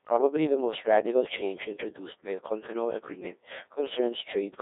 Probably the most radical change introduced by the Cotonou Agreement concerns trade